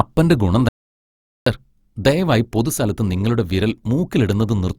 അപ്പന്റെ ഗുണം സർ, ദയവായി പൊതുസ്ഥലത്ത് നിങ്ങളുടെ വിരൽ മൂക്കിലിടുന്നത് നിർത്തൂ.